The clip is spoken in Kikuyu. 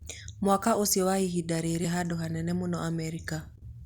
Mwako ũcio kwa ihinda rĩrĩ handũ hanene mũno Amerika